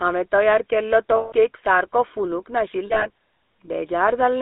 हांवें तयार केल्लो तो केक सारको फुलूंक नाशिल्ल्यान बेजार जाल्लें